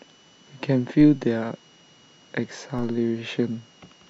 we can feel their exhilaration